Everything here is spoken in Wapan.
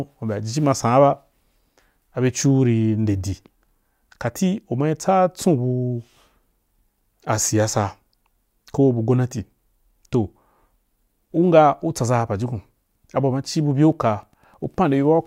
aji ma sa’an ba abyeciu ri nde di kati u mai tsa tson bu a siyasa koh bu gonnati toh u nghaa u tsaʒa pajukun. Abu wa ma ci bu bye u ka u pan nde bi bye